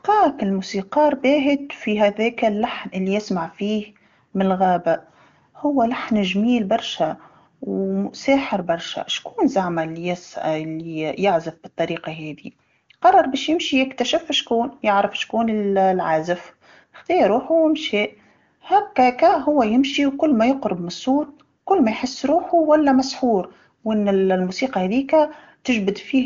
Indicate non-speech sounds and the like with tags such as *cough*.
بقا الموسيقار باهت في هذاكا اللحن لي يسمع فيه من الغابة، هو لحن جميل برشا و *hesitation* ساحر برشا، شكون زعما لي يس- اللي يعزف بالطريقه هاذي، قرر باش يمشي يكتشف شكون، يعرف شكون ال- العازف، خدا روحو ومشى، هكاكا هو يمشي وكل ما يقرب من الصوت كل ما يحس روحو ولى مسحور، وأن ال- *hesitation* الموسيقى هاذيكا تجبد فيه